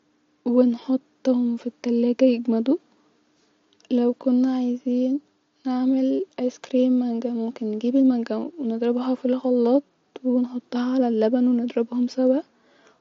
اللبن-ونحطهم في التلاجه يجمدو-لو كنا عايزن نعمل ايس كريم مانجا ممكن نجيب المنجا ونضربها في الخلاط ونحطها علي اللبن ونضربهم سوا-